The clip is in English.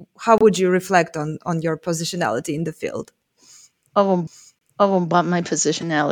how would you reflect on on your positionality in the field? Oh, about my positionality,